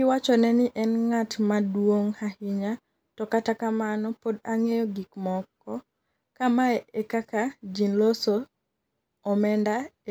negiwachone ni en ng'at maduong' ahinya to kata kamano pod ong'eyo gikmoko ''kamae e kaka ji losos omenda